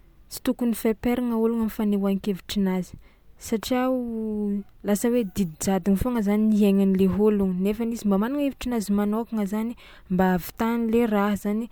tsy tokony feperagna ologno am'fanehoan-kevitrinazy satria o lasa hoe didy jadono foagna zany ny iaignan'le ôlogno nefany izy mba managna hevitrinazy manôkagna zany mba hahavitany le raha zany